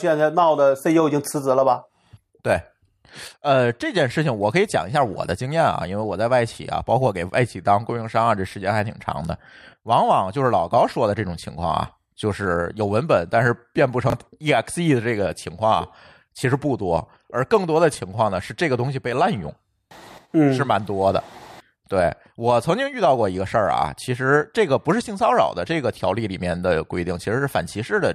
现在闹的 CEO 已经辞职了吧？对。呃，这件事情我可以讲一下我的经验啊，因为我在外企啊，包括给外企当供应商啊，这时间还挺长的。往往就是老高说的这种情况啊，就是有文本但是变不成 exe 的这个情况啊，其实不多。而更多的情况呢，是这个东西被滥用，嗯，是蛮多的。对我曾经遇到过一个事儿啊，其实这个不是性骚扰的这个条例里面的规定，其实是反歧视的。